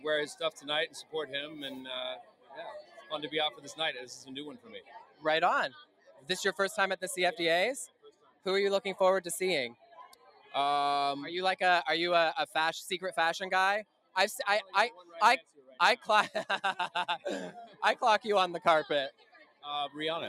wear his stuff tonight and support him. And uh, yeah, it's fun to be out for this night. This is a new one for me. Right on. This your first time at the CFDA's? Yeah, Who are you looking forward to seeing? Um, are you like a are you a, a secret fashion guy? I've I I I, right I, I clock I clock you on the carpet. Uh, Rihanna,